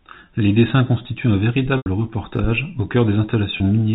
Les dessins constituent un véritable reportage au cœur des installations minières